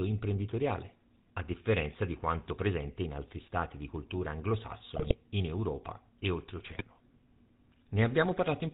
imprenditoriale a differenza di quanto presente in altri stati di cultura anglosassone in Europa e oltreoceano. Ne abbiamo parlato in